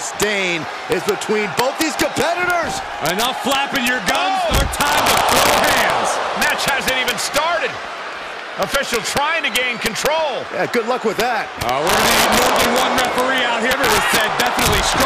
disdain is between both these competitors. Enough flapping your guns. Oh. time to throw hands. Match hasn't even started. Official trying to gain control. Yeah, good luck with that. Uh, we're going to need more than one referee out here, but was said definitely struck